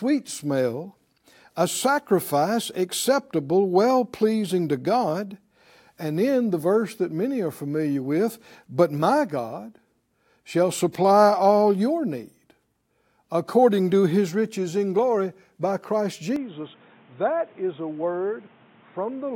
sweet smell a sacrifice acceptable, well pleasing to God. And then the verse that many are familiar with, but my God shall supply all your need according to his riches in glory by Christ Jesus. That is a word from the